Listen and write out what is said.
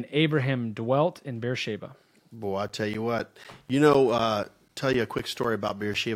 Abraham dwelt in Beersheba. Boy, I tell you what, you know, uh, tell you a quick story about Beersheba